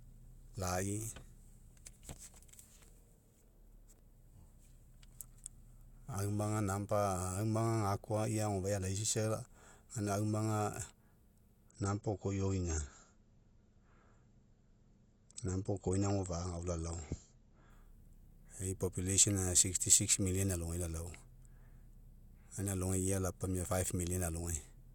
lai aumaga number aumaga gakoa ia agofa'ai alaisaisa gaina aumaga number oko ioina. Number oko ioina agofa'a agao lalao, e'i population aga sixty six million alogai lalao gaina alogai ia lapamia five million alogai.